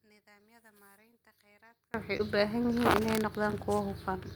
Nidaamyada maareynta kheyraadka waxay u baahan yihiin inay noqdaan kuwo hufan.